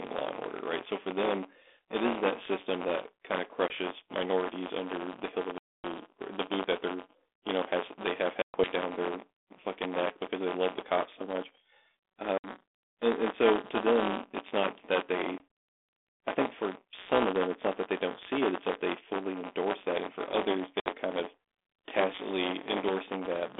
law and order, right? So for them, it is that system that kind of crushes minorities under the heel of boot, the boot that they're you know has they have down their fucking neck because they love the cops so much. Um, and and so to them, it's not that they. I think for some of them, it's not that they don't see it; it's that they fully endorse that, and for others, they're kind of tacitly endorsing that